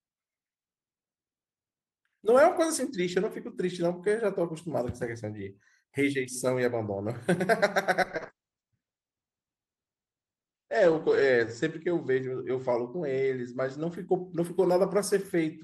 Não é uma coisa assim triste, eu não fico triste não, porque eu já estou acostumado com essa questão de rejeição e abandono. É, eu- é, sempre que eu vejo, eu falo com eles, mas não ficou, não ficou nada para ser feito.